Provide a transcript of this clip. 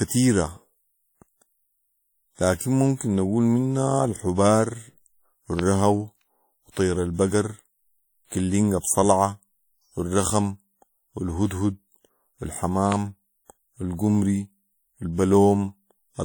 كتيره لكن ممكن نقول منها الحبار و الرهو و طير البقر و كلينق ابوصلعه والرخم والهدهد والحمام والقمري ،البلوم،